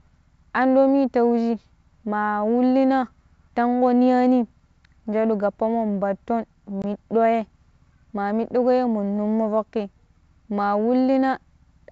andommin t yi wu shik ma wullina tyanƙo niyanim jeddu gappa mon patton middon yei ma middiƙo yei ma numo fokki ma wulina